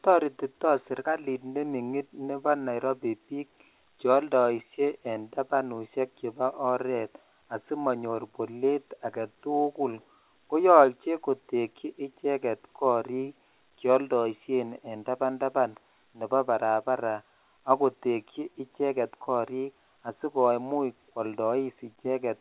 oletoretitoo serkaliit ne ming'in biik cheoldoishe en tabanushek chebo oret asimanyoor boleet agetuguul, koyoche kotekyi icheget koriik cheoldoishen en tabantaban nebo barabara ak kotekyi icheget koriik asigomuuch kwoldoiss icheget